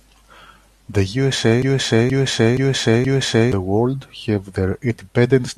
The USA the world have their independence